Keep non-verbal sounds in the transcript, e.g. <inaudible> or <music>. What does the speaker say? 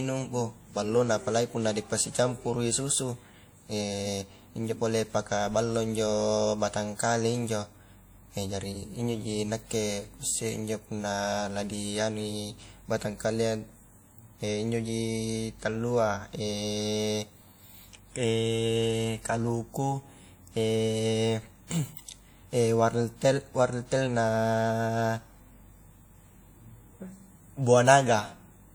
inung bouh ballona apalgi punna dipasi campurui susu, <hesitation> injo pole paka ballo injo batang kale injo, <hesitation> jari injoji nakke kuisse punna la di anui batang kalea, <hesitation> injoji tallua <hesitation> kaluku, <hesitation> <hesitation> wartel na buah naga.